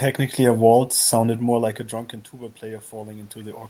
technically a waltz, sounded more like a drunken tuba player falling into the